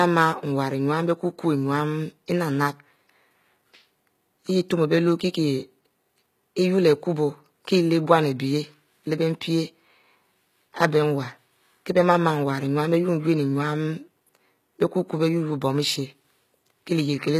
mama nwarr innu inap-nap yah itume bie iue kieh kieh ileh bon ari bie yah abie nwarri mama nwarr innu kie bie binne nwarr bie biekwu ko kie iyieh kie